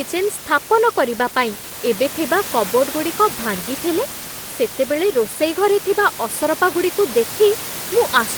kitchen ସ୍ଥାପନ କରିବା ପାଇଁ ଏବେ ଥିବା କବୋର୍ଡଗୁଡ଼ିକ ଭାଙ୍ଗିଥିଲେ, ସେତେବେଳେ ରୋଷେଇ ଘରେ ଥିବା ଅସରପାଗୁଡ଼ିକୁ ଦେଖି ମୁଁ